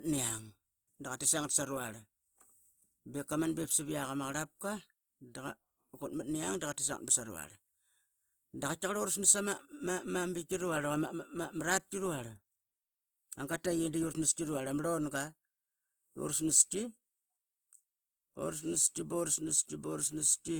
niang da qa tit sangat saruarl bi qa man sap iak ama qrlap qa da qa qutmat niang da tit sangat basa rural. Da qatkiqarl ura snas ama ratqi ura snas qi bura snas qi bura snas qi